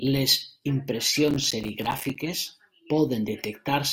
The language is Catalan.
Les impressions serigràfiques poden detectar-se